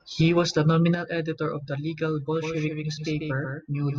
He was the nominal editor of the legal Bolshevik newspaper "New